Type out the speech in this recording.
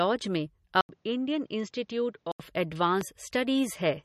Laws में अब Indian Institute of Advance Studies है।